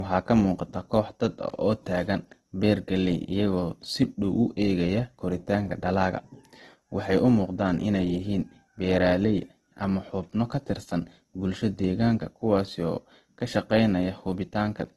waxaa ka muuqata koox dad ah oo taagan beer galley ah, iyagoo si dhow u eegaya koritaanka dalagga. Waxay u muuqdaan inay yihiin beeraley ama xubno ka tirsan bulsho deegaanka, kuwaas oo ka shaqeynaya hubinta